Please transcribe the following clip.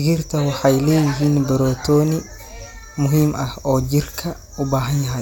Digirta waxay leeyihiin borotiin muhiim ah oo jirka u baahan yahay.